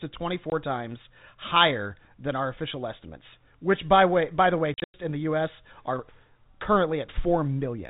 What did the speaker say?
to 24 times higher than our official estimates, which by way by the way just in the US are currently at 4 million.